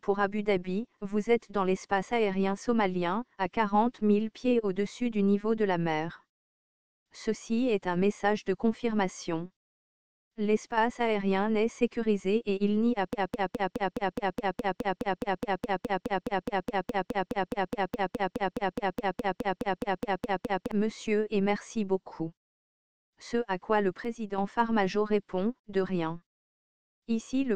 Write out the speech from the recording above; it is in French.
pour Abu Dhabi, vous êtes dans l'espace aérien somalien, à 40 000 pieds au-dessus du niveau de la mer. Ceci est un message de confirmation. L'espace aérien n'est sécurisé et il n'y a pas monsieur et merci beaucoup. Ce à quoi le président Farmajo répond, de rien. Ici le